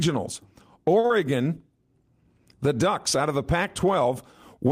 regionals, Oregon, the Ducks out of the Pac 12,